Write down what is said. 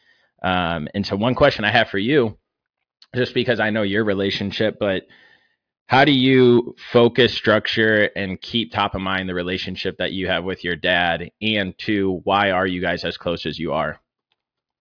um, and so, one question I have for you, just because I know your relationship, but how do you focus structure and keep top of mind the relationship that you have with your dad and two why are you guys as close as you are